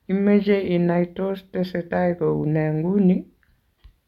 imeche inai tos tesetai kou nee nguni?